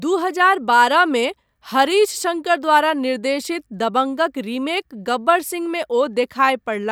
दू हजार बारह मे हरीश शङ्कर द्वारा निर्देशित दबंगक रीमेक गब्बर सिंहमे ओ देखाय पड़लाह।